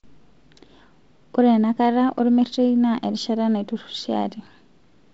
Ore enakata ormeitai na erishata naiturrurie ate